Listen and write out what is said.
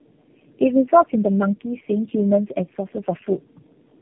it results in the monkeys seeing humans as sources of food